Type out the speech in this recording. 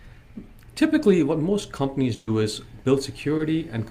Typically, what most companies do is build security and